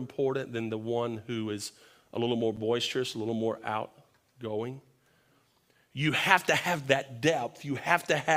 important than the one who is a little more boisterous, a little more outgoing. You have to have that depth. You have to have